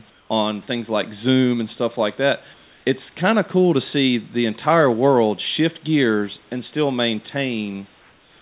on things like Zoom and stuff like that. It's kind of cool to see the entire world shift gears and still maintain